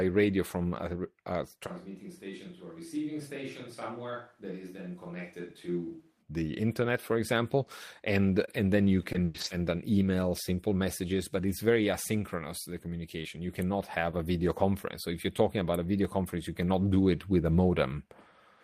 radio from a, a, transmitting station to a receiving station somewhere that is then connected to the internet, for example, and and then you can send an email, simple messages, but it's very asynchronous the communication. You cannot have a video conference. So if you're talking about a video conference, you cannot do it with a modem